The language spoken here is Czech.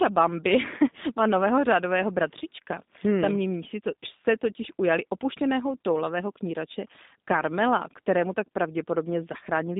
Bambi má nového řádového bratřička. Hmm. Tamní mníši se totiž ujali opuštěného toulavého knírače Karmela, kterému tak pravděpodobně zachránili